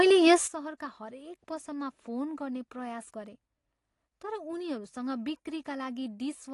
मैले यस सहरका हरेक पसलमा फोन गर्ने प्रयास गरेँ, तर उनीहरूसँग बिक्रीका लागि